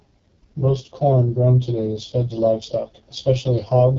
Most corn grown today is fed to livestock, especially hogs